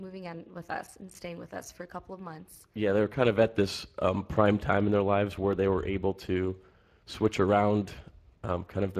moving in with us and staying with us for a couple of months. Yeah, they were kind of at this um, prime time in their lives where they were able to switch around um, kind of